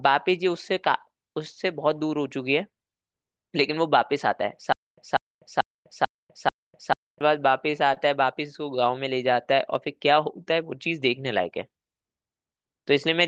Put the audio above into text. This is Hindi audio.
बापी जी उससे का उससे बहुत दूर हो चुकी है लेकिन वो वापिस आता है सात बाद वापिस आता है वापिस उसको गाँव में ले जाता है और फिर क्या होता है वो चीज देखने लायक है तो इसलिए मैं